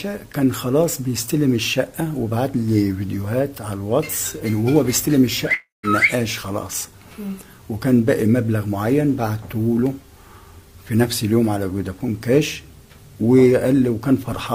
كان خلاص بيستلم الشقة وبعت لي فيديوهات على الواتس وهو بيستلم الشقة النقاش خلاص وكان باقي مبلغ معين بعته له في نفس اليوم على فودافون كاش وقال لي وكان فرحان